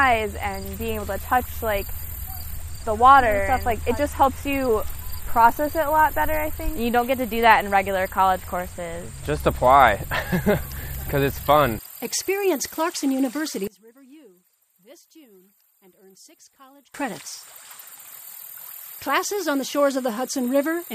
eyes and being able to touch like the water and stuff and like touch. it just helps you process it a lot better, I think. You don't get to do that in regular college courses. Just apply because it's fun. Experience Clarkson University's River U this June and earn 6 college credits. Classes on the shores of the Hudson River